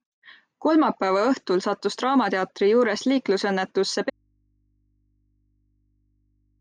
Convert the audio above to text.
Kolmapäeva õhtul sattus Draamateatri juures liiklusõnnetusse